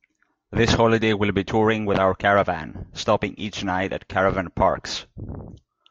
This holiday we’ll be touring with our caravan, stopping each night at caravan parks